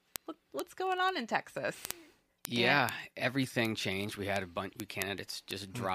what's going on in Texas. Yeah, everything changed. We had a bunch of candidates just mm-hmm.